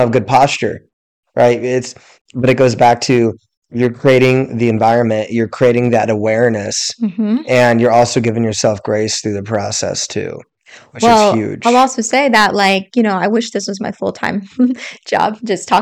have good posture, right? It's but it goes back to you're creating the environment you're creating that awareness mm-hmm. and you're also giving yourself grace through the process too which well, is huge i'll also say that like you know i wish this was my full-time job just talking